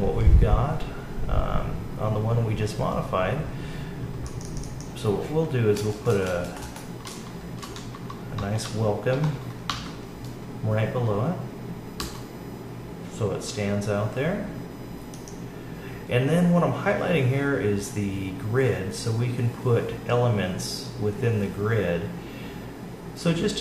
what we've got um, on the one we just modified. So what we'll do is we'll put a a nice welcome right below it so it stands out there. And then what I'm highlighting here is the grid, so we can put elements within the grid. So just